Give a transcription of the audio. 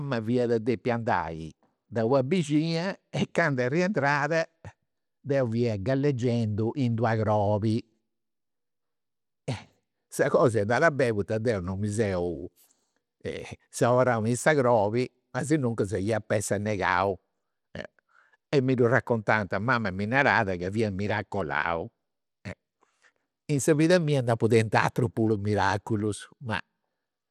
fiat depia andai de una bixina e candu est rientrada deu fia gallegendi in d'una crobi. Sa cosa est andada beni poita deu non mi seu, seu abarrau in sa crobi asinuncas ap'essi annegau. E mi ddu raccontant, mama mi narat ca fia miracolau. In sa vida mia nd'apu tentu aterus puru miraculus, ma